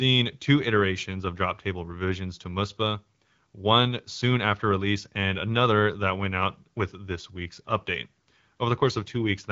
seen two iterations of drop table revisions to Muspah, one soon after release and another that went out with this week's update. Over the course of two weeks,